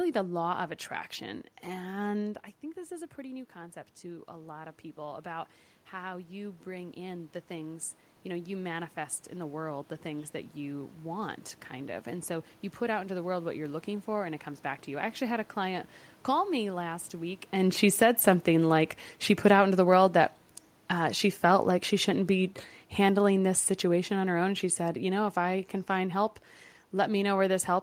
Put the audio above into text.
really the law of attraction. And I think this is a pretty new concept to a lot of people about how you bring in the things, you know, you manifest in the world the things that you want, kind of. And so you put out into the world what you're looking for and it comes back to you. I actually had a client call me last week and she said something like she put out into the world that uh, she felt like she shouldn't be handling this situation on her own. She said, you know, if I can find help, let me know where this help is.